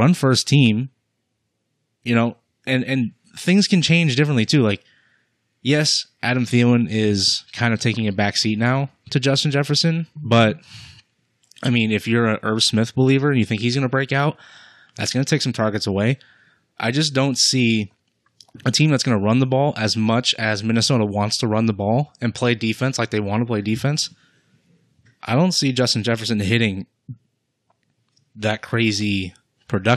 run first team. You know, and and things can change differently too. Like, yes, Adam Thielen is kind of taking a back seat now to Justin Jefferson, but I mean, if you're an Irv Smith believer and you think he's going to break out, that's going to take some targets away. I just don't see a team that's going to run the ball as much as Minnesota wants to run the ball and play defense like they want to play defense. I don't see Justin Jefferson hitting that crazy